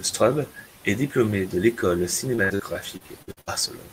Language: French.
Strubbe est diplômée de l'école cinématographique de Barcelone.